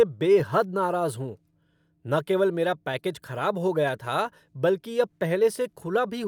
बेहद नाराज़ हूँ। न केवल मेरा पैकेज खराब हो गया था, बल्कि यह पहले से खुला भी